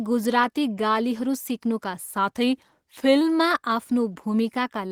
गुजराती गालीहरू सिक्नुका साथै फिल्ममा आफ्नो भूमिकाका